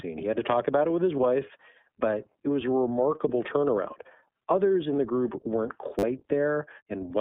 He had to talk about it with his wife, but it was a remarkable turnaround. Others in the group weren't quite there. In